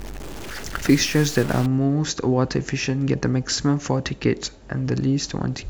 fixtures that are most water efficient get the maximum four ticks and the least one tick